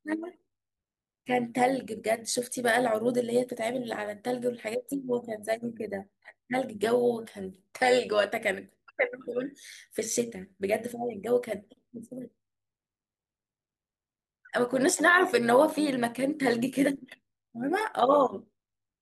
كان تلج بجد شفتي بقى العروض اللي هي بتتعمل على التلج والحاجات دي هو كان زي كده تلج الجو كان تلج وقتها كان كان في الشتاء بجد فعلا الجو كان ما كناش نعرف ان هو في المكان تلجي كده فاهمة اه